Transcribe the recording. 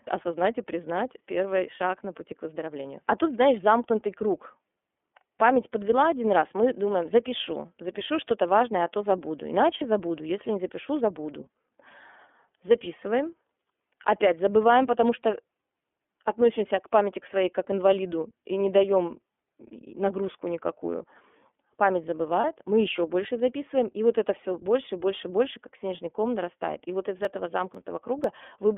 осознать и признать первый шаг на пути к выздоровлению. А тут, знаешь, замкнутый круг. Память подвела один раз, мы думаем, запишу, запишу что-то важное, а то забуду. Иначе забуду, если не запишу, забуду. Записываем, опять забываем, потому что относимся к памяти к своей как инвалиду и не даем нагрузку никакую – память забывает, мы еще больше записываем, и вот это все больше, больше, больше, как снежный ком нарастает. И вот из этого замкнутого круга